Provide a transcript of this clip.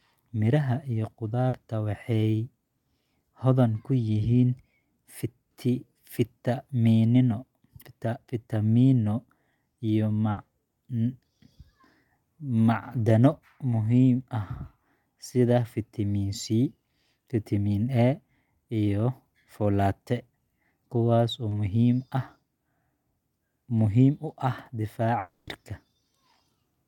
Miraha iyo khudaarta waxay hodan ku yihiin fitamiinno iyo macdano muhiim ah, sida Vitamin C, Vitamin A, iyo folate, kuwaas oo muhiim u ah difaaca jirka.